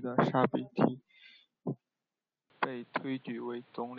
的沙比提被推举为总